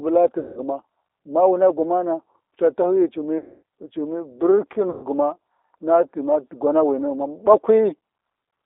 vula lighighima, amma wu rai gwamana ghi ca tahyiyi Umma ci ummi burkinu gma, na gma gwamani U’mmam ɓakwi,